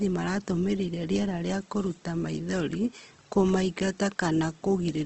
maratũmĩrĩre rĩera rĩa kũrũta maĩthorĩ kumaĩngata kana kũgirĩrĩria